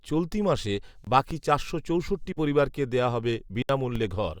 চলতি মাসে বাকি চারশো চৌষট্টি পরিবারকে দেয়া হবে বিনামূল্যে ঘর